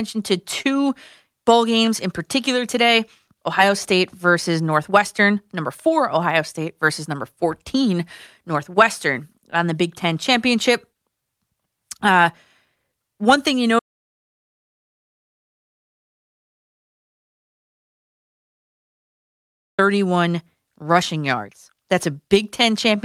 to two bowl games in particular today. Ohio State versus Northwestern, number four, Ohio State versus number 14, Northwestern on the Big Ten Championship. Uh, one thing you notice 331 rushing yards. That's a Big Ten